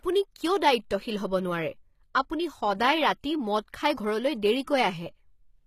আপুনি কিয় দায়িত্বশীল হ'ব নোৱাৰে? আপুনি সদায় ৰাতি মদ খাই ঘৰলৈ দেৰিকৈ আহে।